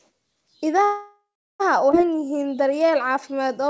Idaha baahan yihiin daryeel caafimaad